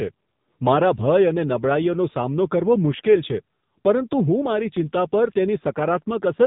મારા ભય અને નબળાઈઓનો સામનો કરવો મુશ્કેલ છે, પરંતુ હું મારી ચિંતા પર તેની સકારાત્મક અસર